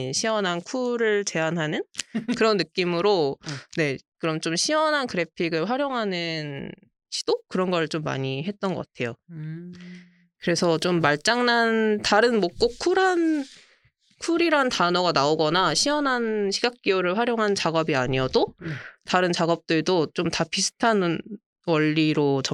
응. 시원한 쿨을 제안하는 그런 느낌으로 네 그럼 좀 시원한 그래픽을 활용하는 시도 그런 걸 좀 많이 했던 것 같아요. 음. 그래서 좀 말장난 다른 뭐 꼭 쿨한 쿨이란 단어가 나오거나 시원한 시각기호를 활용한 작업이 아니어도 음. 다른 작업들도 좀 다 비슷한 원리로